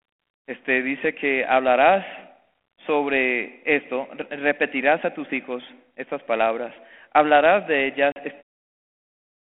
este, dice que hablarás sobre esto, repetirás a tus hijos estas palabras, hablarás de ellas estando en tu casa